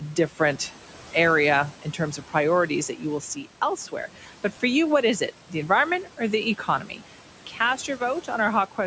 different area in terms of priorities that you will see elsewhere. But for you, what is it? The environment or the economy? Cast your vote on our hot